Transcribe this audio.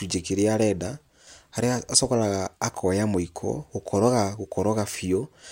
kĩrĩa arenda, harĩa acokaga mũiko, gũkoraga gũkoroga biũ,